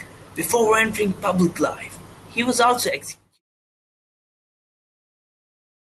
Before entering public life, he was also executive director of the Manitoba